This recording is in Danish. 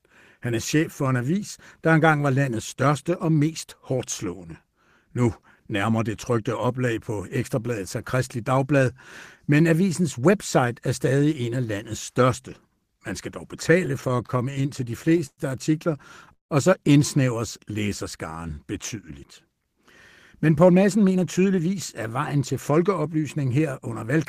Han er chef for en avis, der engang var landets største og mest hårdt slående. Nu nærmer det trygte oplag på Ekstrabladet sig Kristelig Dagblad, men avisens website er stadig en af landets største. Man skal dog betale for at komme ind til de fleste artikler, og så indsnævres læserskaren betydeligt. Men Poul Madsen mener tydeligvis, at vejen til folkeoplysning her under